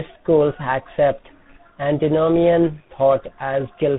schools accept antinomian thought as skillful.